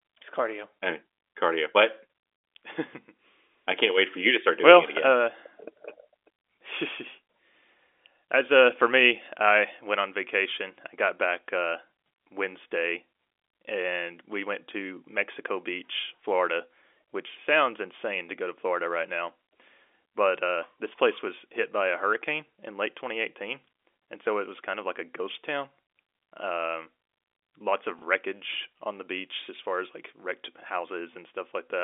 It's cardio. I mean cardio, but I can't wait for you to start doing well, it again. Uh, as uh, for me, I went on vacation. I got back uh, Wednesday, and we went to Mexico Beach, Florida, which sounds insane to go to Florida right now. But uh, this place was hit by a hurricane in late 2018, and so it was kind of like a ghost town. Um, lots of wreckage on the beach, as far as like wrecked houses and stuff like that